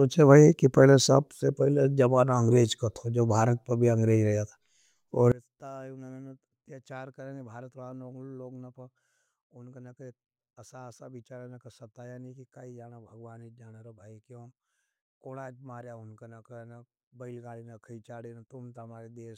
छे भाई पहले सबसे पहले जमान अंग्रेज कर थो, जो भारत पर भी अंग्रेज रहा था। वो रित्ता उनने न त्याचार कर रहा था, भारत बारानों लोगने पर उनके नकरे असा असा विचारे नकर सताया नहीं। कि काई जाना भगवाण नहीं जाना रो भाई क्यों,